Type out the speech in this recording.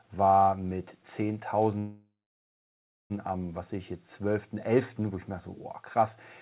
war mit 10.000 am, was sehe ich jetzt, 12.11., wo ich mir so, oh, krass.